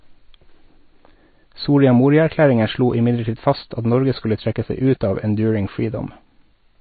Soria Moria-erklæringen slo imidlertid fast at Norge skulle trekke seg ut av Enduring Freedom.